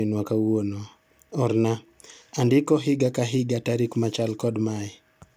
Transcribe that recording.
minwa kawuono, orna andiko higa ka higa tarik machal kod mae